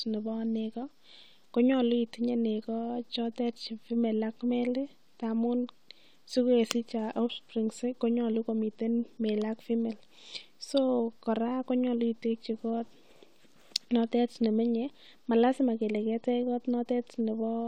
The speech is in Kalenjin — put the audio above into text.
nebo nego, konyolu iitinye nego choton female ak male ndamun sikesich offsprings konyolu koiten male ak female . So kora konyolu iteki kot nemenye, malazima kele ketech kot notet nebo